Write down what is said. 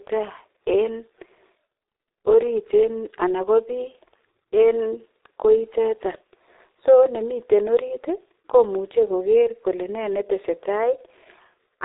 en orit anan ko bi en koiteton so nemiten orit komuche Koger Kole ne netesetai